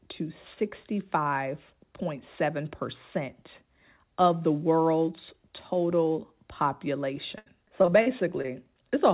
to 65 6.7% of the world's total population. So basically, it's a